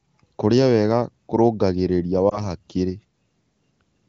Kũrĩa wega kũrũngagĩrĩrĩa wa hakĩrĩ